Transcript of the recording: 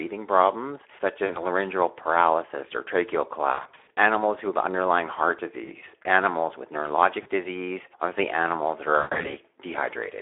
breathing problems, such laryngeal paralysis or tracheal collapse, animals who have underlying heart disease, animals with neurologic disease, obviously animals that are already dehydrated.